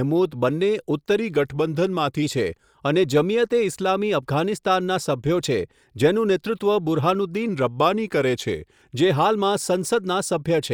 મેહમૂદ બંને 'ઉત્તરી ગઠબંધન' માંથી છે અને જમિયત એ ઇસ્લામી અફઘાનિસ્તાનનાં સભ્યો છે, જેનું નેતૃત્વ બુરહાનુદ્દીન રબ્બાની કરે છે, જે હાલમાં સંસદના સભ્ય